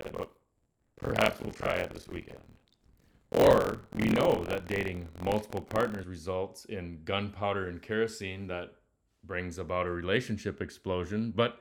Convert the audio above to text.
but perhaps we'll try it this weekend. Or we know that dating multiple partners results in gunpowder and kerosene that brings about a relationship explosion, but